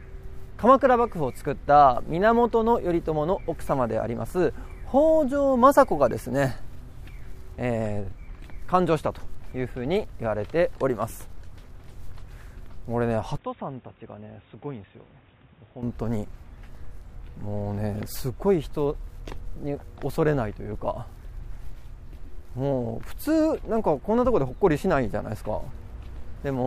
鎌倉幕府を作った源頼朝の奥様であります北条政子がですね、えー、誕生したというふうに言われております俺ね鳩さんたちがねすごいんですよ本当にもうねすごい人に恐れないというかもう普通なんかこんなとこでほっこりしないじゃないですかで